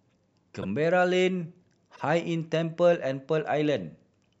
Canberra Lane Hai Inn Temple and Pearl Island